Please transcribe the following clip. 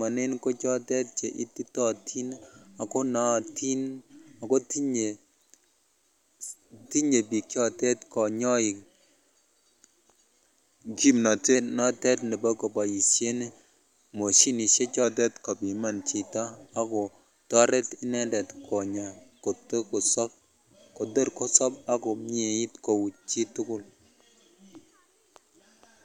ko choton che ititotin ako nootin ako tinye biik chitet konyoik kimnotet notet nebo konyoiset moshinishek kopimanan chito ak kotoret icheget konya kotor kosob kou chitukul.